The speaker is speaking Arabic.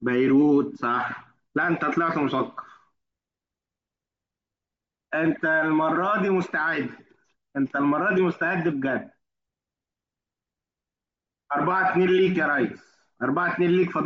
بيروت صح لا أنت طلعت مثقف أنت المرة دي مستعد أنت المرة دي مستعد بجد 4 2 ليك يا ريس 4 2 ليك فاضل